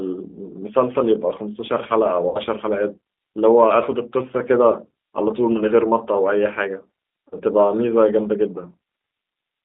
المسلسل يبقى 15 حلقة او 10 حلقات اللي هو اخد القصة كده على طول من غير مطة او اي حاجة فبتبقى ميزة جامدة جدا